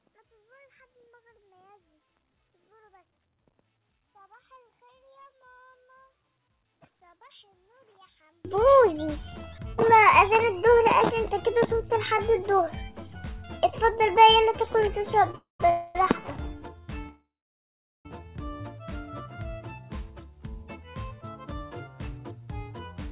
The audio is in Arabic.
ما تصبروا لحد المغرب ما يأذن اصبروا بس صباح الخير يا ماما صباح النور يا حنبوزي ما أذان الظهر أذن انت كده صوت لحد الظهر اتفضل بقى يلا تاكل وتشرب براحتك